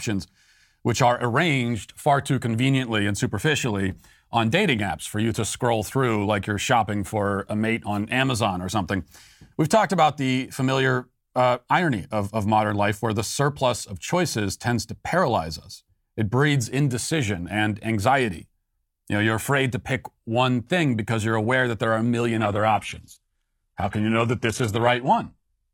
options, which are arranged far too conveniently and superficially on dating apps for you to scroll through like you're shopping for a mate on Amazon or something. We've talked about the familiar uh, irony of, of modern life where the surplus of choices tends to paralyze us. It breeds indecision and anxiety. You know, you're afraid to pick one thing because you're aware that there are a million other options. How can you know that this is the right one?